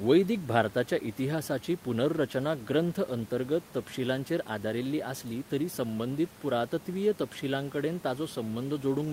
वैदिक भारताच्या इतिहासाची पुनर्रचना ग्रंथ अंतर्गत तपशीलांचेर आदारिल्ली आसली तरी संबंदीत पुरातत्वीय तपशीलांकडेन ताचो संबंद जोडूंक